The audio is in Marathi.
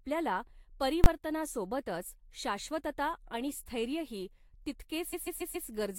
आपल्याला परिवर्तनासोबतच शाश्वतता आणि स्थैर्यही तितकेच